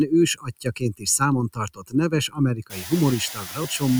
ős atyaként is számon tartott neves amerikai humorista Groucho